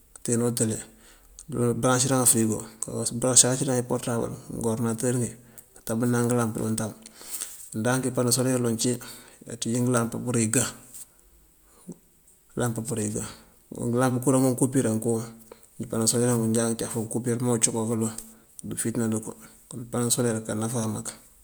këëntená wutele, këëmbëraŋësiran fërigo, këësarësiran porëtabël, ngëworëdinatër ngí, këtábënan ngëlam dí untab. Ndank ipano soler ngëloŋ cí aţíj ngëlamp pur igë, ngëlamp pur igë. Ngëlamp kuraŋ ngun kúpirank kú, ngëmpano soler ngun jáaţ caf ngu kúpir ajá ngëcuman kaloŋ ndúufíiţëná ţënko. Ngëmpano soler aká náfá mak.